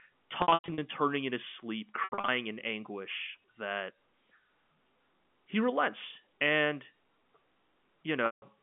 tossing and turning in his sleep crying in anguish that he relents and you know